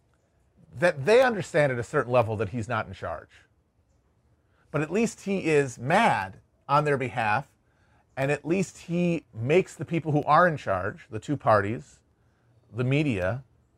that they understand at a certain level that he's not in charge. But at least he is mad on their behalf, and at least he makes the people who are in charge, the two parties, the media,